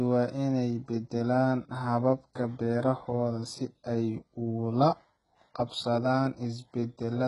waa inay beddelaan hababka beerahooda si ay ula qabsadaan isbedelada